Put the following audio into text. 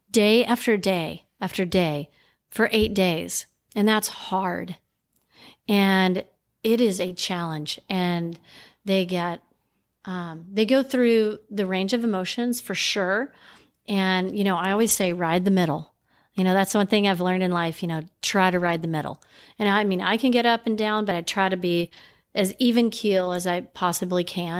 Day after day after day for eight days. And that's hard. And it is a challenge. And they get um, they go through the range of emotions for sure. And, you know, I always say ride the middle. You know, that's one thing I've learned in life, you know, try to ride the middle. And I mean, I can get up and down, but I try to be as even keel as I possibly can.